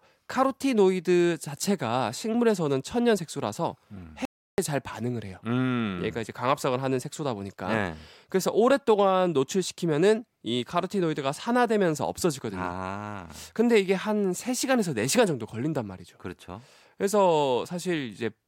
카로티노이드 자체가 식물에서는 천연 색소라서 음. 잘 반응을 해요. 음. 얘가 이제 강합성을 하는 색소다 보니까. 네. 그래서 오랫동안 노출시키면은 이 카로티노이드가 산화되면서 없어지거든요. 아. 근데 이게 한 3시간에서 4시간 정도 걸린단 말이죠. 그렇죠. 그래서 사실 이제